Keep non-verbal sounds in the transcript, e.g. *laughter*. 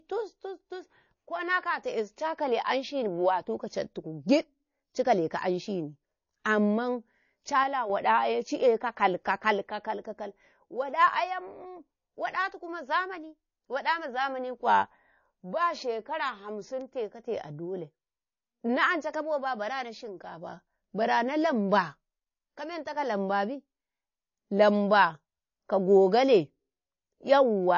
tus tus-tus konakata 'yasi ca kale anshii buwatuka cattuku gid cikaleka anshini amman cala waɗaye ci'e kakal-kakal, kakal-kakal waɗa ayam *hesitation* waɗatuku ma zamani, waɗa ma zamani kuwa ba shekara hamsim tekate a dole Nnau anca kabo barana shinkafa, barana lamba, kamentaka lambabi, lamba ka gogale yauwa